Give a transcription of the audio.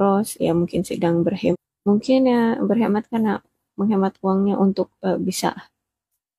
boros ya mungkin sedang berhemat mungkin ya berhemat karena menghemat uangnya untuk uh, bisa